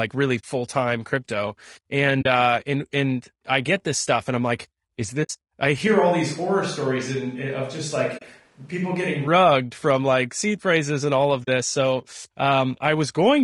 like really full time crypto, and uh, and and I get this stuff, and I'm like, is this? I hear all these horror stories and eh, of just like people getting rugged from like seed phrases and all of this. So um, I was going